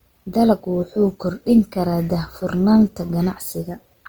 Dalaggu wuxuu kordhin karaa daahfurnaanta ganacsiga.